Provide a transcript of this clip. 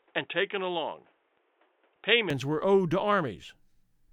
and taken along. Payments were owed to armies.